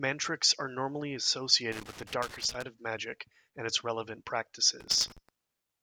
Mantriks are normally associated with the darker side of magic and its relevant practices.